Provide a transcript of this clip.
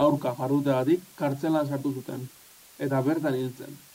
aurka jarduteagatik, kartzelan sartu zuten, eta bertan hil zen.